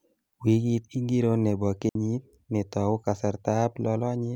Wikit ingiro nebo kenyit, netou kasartab lolonyet